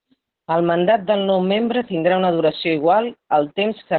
El mandat del nou membre tindrà una duració igual al temps que